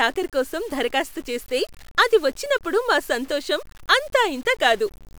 Locker కోసం దరఖాస్తు చేస్తే అది వచ్చినప్పుడు మా సంతోషం అంతా ఇంతా కాదు.